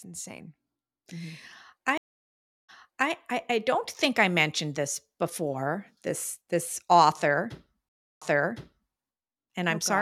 insane. Mm-hmm. I, I, I don't think I mentioned this before. This this author, and I'm sorry